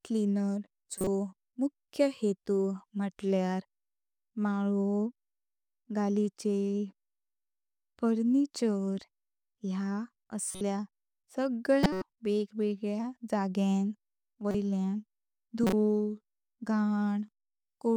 क्लीनर चो मुख्य हेतु म्हुटल्यार मालो, गालीचे, फर्निचर ह्या असल्या सगळ्या वेगवेगळ्या जाग्यां वैल्यान धूळ, घाण,